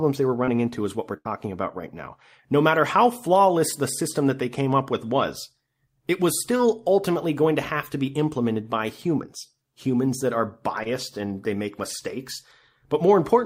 they were running into is what we're talking about right now. No matter how flawless the system that they came up with was, it was still ultimately going to have to be implemented by humans. Humans that are biased and they make mistakes, but more importantly,